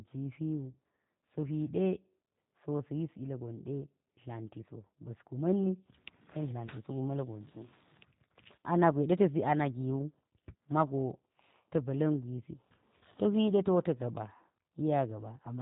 jii hwi wu, sa̱a̱ hwiɗe sii wo sa̱a̱ yis ilgon ɗe dlanti so, ba̱s kuma̱n ni ten dlanti suk ma̱lgon so. Ana gweɗe ta̱ zii ana gi wu mago ta̱ ba̱la̱n gwisi, ta̱ hwiɗe ti wo ta̱ ga̱ɓa, iya ga̱ɓa ama